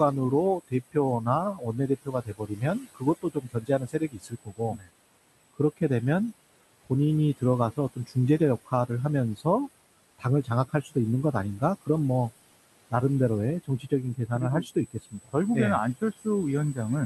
윤핵관으로 대표나 원내대표가 돼버리면 그것도 좀 견제하는 세력이 있을 거고 네. 그렇게 되면 본인이 들어가서 어떤 중재자 역할을 하면서 당을 장악할 수도 있는 것 아닌가 그런 뭐 나름대로의 정치적인 계산을 할 수도 있겠습니다. 결국에는 네. 안철수 위원장은